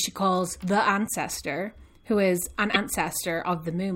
she calls the ancestor, who is an ancestor of the